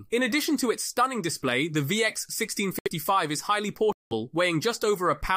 In addition to its stunning display, the VX1655 is highly portable, weighing just over a pound